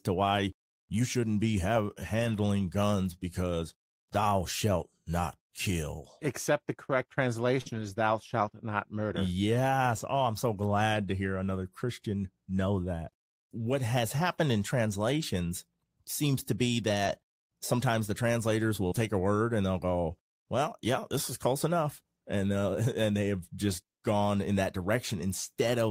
to why you shouldn't be handling guns because thou shalt not kill. Except the correct translation is thou shalt not murder. Yes. Oh, I'm so glad to hear another Christian know that. What has happened in translations seems to be that sometimes the translators will take a word and they'll go, well, yeah, this is close enough. And, uh, and they have just gone in that direction instead of